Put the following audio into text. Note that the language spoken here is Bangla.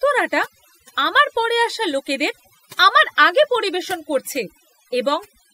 রেস্তোরাঁটা আমার পরে আসা লোকেদের আমার আগে পরিবেশন করছে এবং